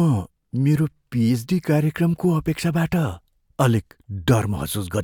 मेरो पिएचडी कार्यक्रमको अपेक्षाबाट अलिक डर महसुस